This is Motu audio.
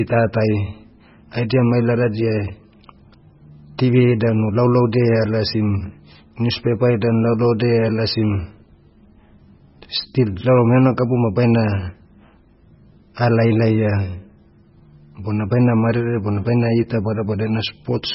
tatai, haidia mai ladadia, tv danu laulaudia eha lasim, niuspepai dan laulaudia eha lasim, still lau hena gabu ma baina, ha lailaia, bona baina marere bona baina ita badabada ena sports